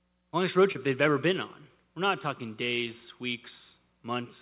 longest road trip they've ever been on. We're not talking days, weeks, months,